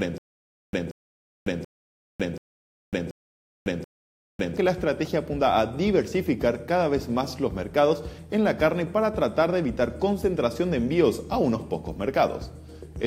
diferentes que la estrategia apunta a diversificar cada vez más los mercados en la carne para tratar de evitar concentración de envíos a unos pocos mercados.